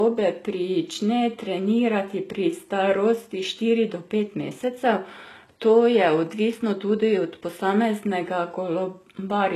prične trenirati pri starosti štiri do pet mesecev: "To je odvisno tudi od posameznega golobarja.